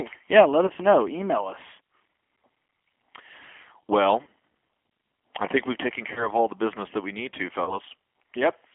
think. Yeah, let us know. Email us. Well, I think we've taken care of all the business that we need to, fellas. Yep.